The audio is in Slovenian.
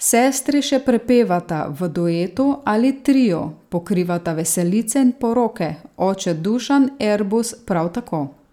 Sestri še prepevata, v duetu ali triu pokrivata veselice in poroke, oče Dušan Erbus prav tako.